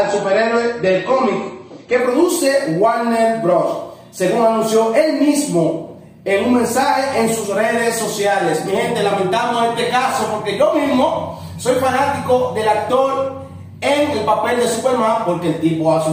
al superhéroe del cómic que produce Warner Bros., según anunció él mismo en un mensaje en sus redes sociales. Mi gente, lamentamos este caso porque yo mismo soy fanático del actor en el papel de Superman porque el tipo hace un